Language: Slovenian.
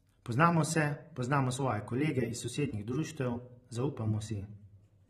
Poznamo se, poznamo svoje kolege iz sosednjih društev, zaupamo si.